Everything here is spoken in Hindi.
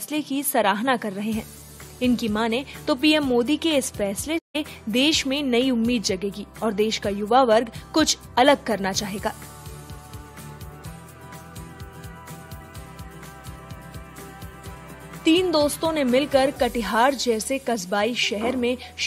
फैसले की सराहना कर रहे हैं इनकी माने तो पीएम मोदी के इस फैसले से देश में नई उम्मीद जगेगी और देश का युवा वर्ग कुछ अलग करना चाहेगा तीन दोस्तों ने मिलकर कटिहार जैसे कस्बाई शहर में